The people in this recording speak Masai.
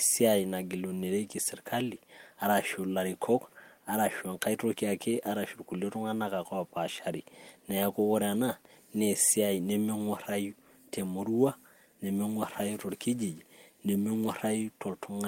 esiai nagilunoreki sirkali arashu ilarikok arashu enkae toki ake arashu irkulikae tung'anak ake opashari neeku ore ena naa esiai nemeng'uarrai temurua nemeng'uarrai torkijiji nemeng'uarai toltung'ani